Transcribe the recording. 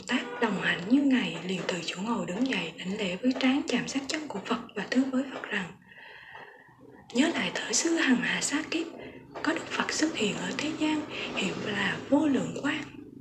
Tát đồng hạnh như ngày liền từ chỗ ngồi đứng dậy đánh lễ với trán chạm sát chân của Phật và thưa với Phật rằng nhớ lại thời xưa hằng hà sát